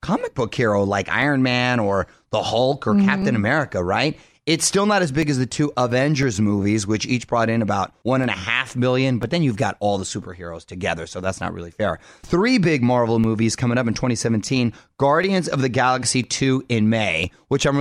comic book hero like Iron Man or the Hulk or mm-hmm. Captain America, right? It's still not as big as the two Avengers movies, which each brought in about one and a half million, but then you've got all the superheroes together, so that's not really fair. Three big Marvel movies coming up in 2017 Guardians of the Galaxy 2 in May, which I'm